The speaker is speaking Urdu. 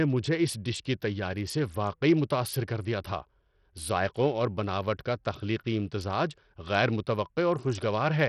مجھے اس ڈش کی تیاری سے واقعی متاثر کر دیا تھا؛ ذائقوں اور بناوٹ کا تخلیقی امتزاج غیر متوقع اور خوش گوار ہے۔